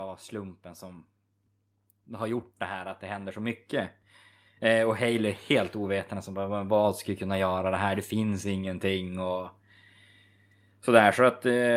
vara slumpen som har gjort det här, att det händer så mycket. Eh, och Haley är helt ovetande som bara, vad skulle kunna göra det här? Det finns ingenting och sådär. Så att eh,